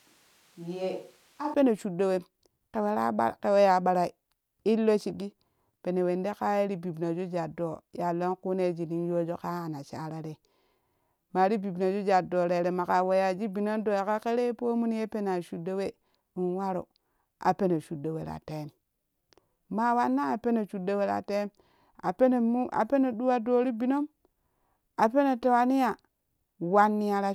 ye a peno shuɗɗo wem kɛ war bar kɛ weyai ɓara illo shiyi pene wende kaa ye ti bibnoju doo yaa longkunee ya shinun yojn kaa anasara ma ti babnoju jwal doo tere maƙaa weya shik binin dooi ka tei pomun ye penaa shuɗɗo we in waru a peno shuɗɗo we we ta teim maa wanna a peno shuɗɗo we ta teim a peno min a peno duwa doo ti binom a peno tewani ya wanniya la